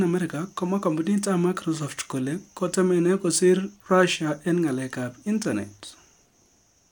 America komwa kampunit ab Microsoft kole kotemeni kosir Russia eng ng'alek ab intanet